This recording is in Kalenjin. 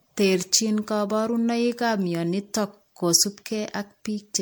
Terchin kaborunoikap mionitok kosubkei ak biik